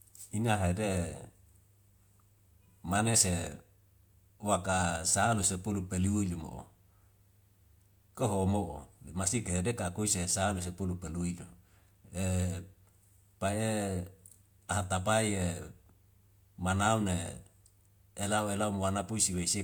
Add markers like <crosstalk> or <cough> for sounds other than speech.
Ina hede manese waka sa alu sepulu peli uile mo koho mo masike hedeka akuise sa alu sepulu pelu ilu <hesitation> pae ahata pai <hesitation> manau ne elau elau muana puisi wei